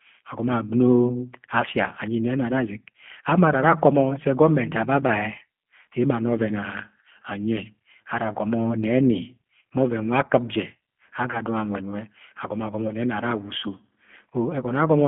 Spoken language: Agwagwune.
agb̵ino afia anyi nẹni ara az̵ig. Ama arre ara agomo sẹ government ababa ẹ ana ọvẹn anyi yẹ. Ara agọmọ neni ma ọvẹn nwẹd ak̵ip jẹ aga dọng anwẹd nwẹ agọmọ, agọmọ nẹ ni ara awa uso Ẹgọnọ yẹ agọmọ